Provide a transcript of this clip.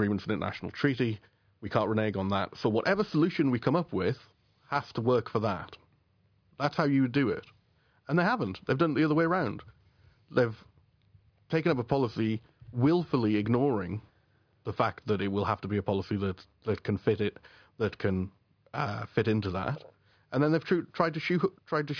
Agreement is an international treaty. We can't renege on that. So whatever solution we come up with has to work for that. That's how you do it. And they haven't. They've done it the other way around. They've taken up a policy willfully ignoring the fact that it will have to be a policy that, that can fit it, that can uh, fit into that. And then they've tr- tried to shoe- tried to